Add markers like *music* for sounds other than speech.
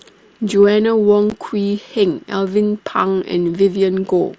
*noise* Joanna Wong Quee Heng Alvin Pang and Vivien Goh